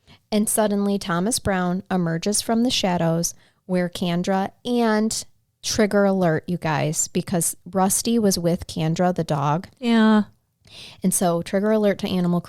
and suddenly Thomas Brown emerges from the shadows where Candra and trigger alert, you guys, because Rusty was with Candra, the dog. Yeah. And so trigger alert to animal